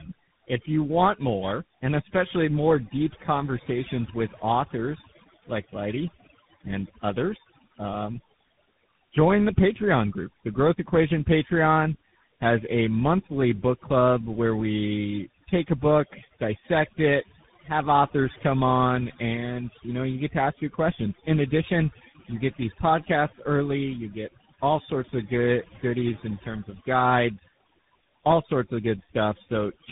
If you want more, and especially more deep conversations with authors like Leidy and others, um, join the Patreon group. The Growth Equation Patreon has a monthly book club where we take a book, dissect it, have authors come on and you know you get to ask your questions in addition you get these podcasts early you get all sorts of good goodies in terms of guides all sorts of good stuff so